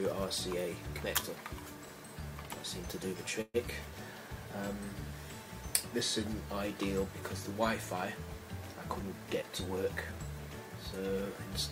RCA connector that seemed to do the trick um, this isn't ideal because the Wi-Fi I couldn't get to work so